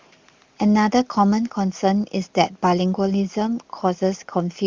another common concern is that bilingualism causes confusion